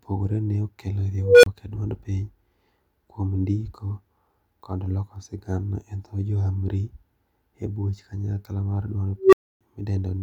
opogore ne okelo riwruok eduond piny kuom ndiko kod kod loko sigana edho johamri ebuch kanyakla mar duond mi dendo